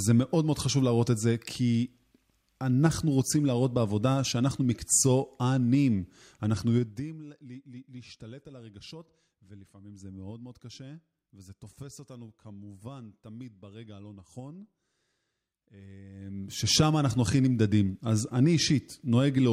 מאוד מאוד חשוב להראות את זה, כי אנחנו רוצים להראות בעבודה שאנחנו מקצוענים, אנחנו יודעים להשתלט על הרגשות, ולפעמים זה מאוד מאוד קשה, וזה תופס אותנו כמובן תמיד ברגע הלא נכון, אה, ששם אנחנו הכי נמדדים. אז אני אישית נוהג